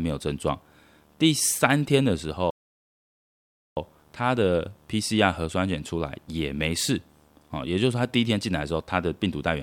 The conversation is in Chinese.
没有症状，第三天的时候他的 PCR 核酸检测出来也没事啊，也就是说他第一天进来的时候他的病毒单元